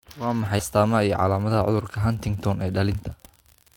Waa maxay astaamaha iyo calaamadaha cudurka Huntington ee dhallinta?